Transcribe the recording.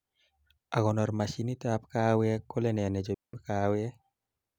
Akonor mashinitab kahawek kolenee nechob kahawek